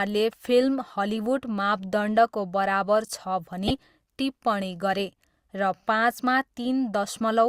film Hollywood मापदण्डको बराबर छ भनी टिप्पणी गरे र पाँचमा तिन दशमलव